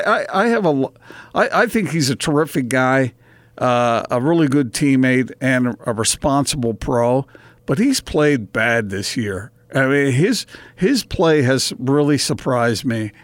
I, I, I have a, I, I think he's a terrific guy, uh, a really good teammate, and a responsible pro. But he's played bad this year. I mean, his his play has really surprised me.